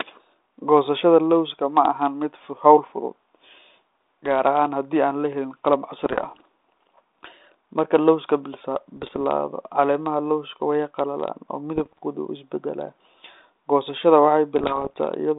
Goosashada lawska ma ahan hawl fudud, gaar ahaan haddii aan la helin qalab casri ah. Marka lawska bislaado, caleemaha lawska way qallalaan oo midabkooda wuu is beddelaa. Goosashada waxay bilaabataa iyadoo